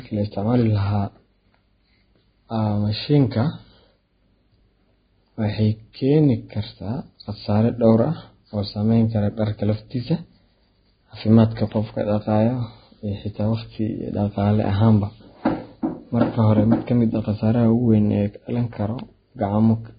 halkii laga isticmaali lahaa mashiinka dharka waxay keeni kartaa khasaare dhowr ah, oo saameyn kara dharka laftiisa, caafimaadka qofka dhaqaaya, iyo xitaa waqti iyo dhaqaale ahaanba. Marka hore, mid ka mid ah khasaaraha ugu weyn ee ka dhalan kara gacmo ku